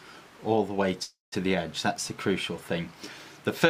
all the way to the edge. That's the crucial thing. The